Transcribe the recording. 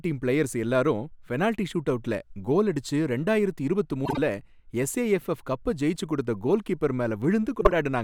team players எல்லாரும் penalty ஷூட்அவுட்ல goal அடிச்சு ரெண்டாயிரத்து இருபத்து மூனுல எஸ்ஏஎஃப்எஃப் கப்ப ஜெயிச்சு கொடுத்த கோல்கீப்பர் மேல விழுந்து கொண்டாடுனாங்க